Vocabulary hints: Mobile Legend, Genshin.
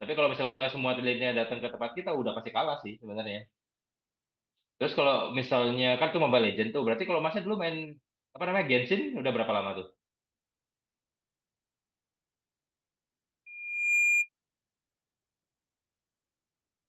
Tapi kalau misalnya semua lane-nya datang ke tempat kita udah pasti kalah sih sebenarnya. Terus kalau misalnya kan tuh Mobile Legend tuh berarti kalau masnya dulu main apa namanya Genshin udah berapa lama tuh?